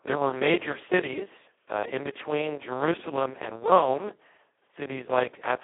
There were major cities uh, in between Jerusalem and Rome, cities like